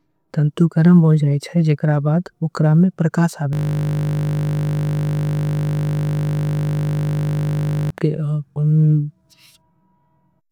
गरम हो। जाई छे जेकर बढ़ ओकरा में प्रकाश आई